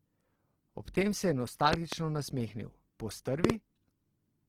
Ob tem se je nostalgično nasmehnil: "Postrvi...